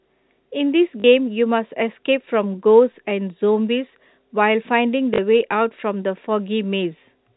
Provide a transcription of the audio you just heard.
in this game you must escape from ghosts and zombies while finding the way out from the foggy maze